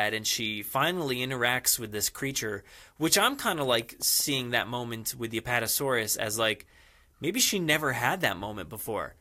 that and she finally interacts with this creature, which I'm kind of like seeing that moment with the Apatosaurus as like maybe she never had that moment before.